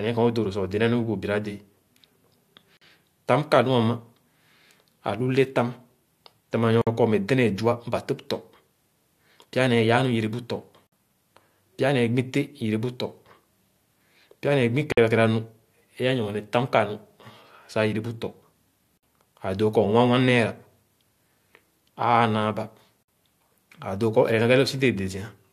nee kẽ õ dõõdə sah õ de nu bu biradẽẽ Tam kà nu ãmã, ãlu letam tẽmà nɔr kɔ dɛ̃dɛ̃ɛ̃n zua ba tõp tɔ, pya nẽẽ yaa nu yerebu tɔ, pya nẽẽ gbi téh yerebu tɔ; pya nẽẽ gbi kẽra kẽra nu é nyorne tam kãnu sah yerebu tɔ, ã dõõ kɔr one-one naira ãã naa ba, ãã kɔ aló õ ere nee alõõ si dee dé zià.